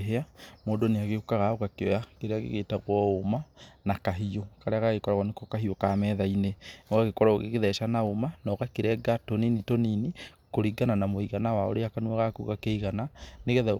mũndũ nĩ agĩũkaga ũgakĩoya kĩrĩa gĩgĩtagwo ũma na kahiũ karĩa gagĩkoragwo nĩko kahiũ ka metha-inĩ. Ũgagĩkorwo ũgĩgĩtheca na ũma na ũgakĩrenga tũnini tũnini kũringana na mũigana wa ũrĩa kanua gaku gakĩigana nĩ getha